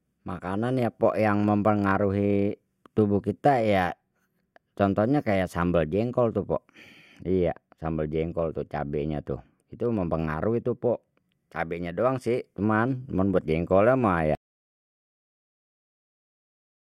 Makanan ya pok yang mempengaruhi tubuh kita ya contohnya kayak sambel jengkol tu pok iya, sambel jengkol tu cabenya tu itu mempengaruhi tu pok cabenya doang sih cuman, cuman buat jengkonya mah ya jengkol